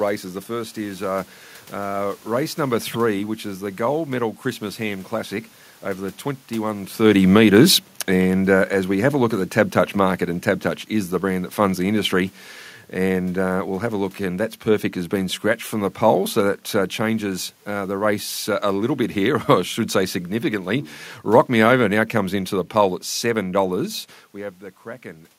races. The first is uh, uh race number three, which is the Gold Medal Christmas Ham Classic over the twenty one thirty metres. And uh, as we have a look at the TABtouch market, and TABtouch is the brand that funds the industry and uh, we'll have a look. And that's perfect has been scratched from the pole, so that uh, changes uh, the race uh, a little bit here, or I should say significantly. Rock Me Over now comes into the pole at seven dollars. We have the Kraken